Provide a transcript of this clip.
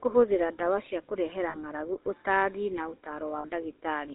kũhũthĩra ndawa cia kũrehera ng'aragu ũtarĩ na ũtaaro wa ndagĩtarĩ.